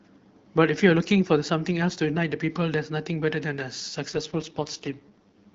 but if you're looking for the something has to unite the people there's nothing better than a successful sports team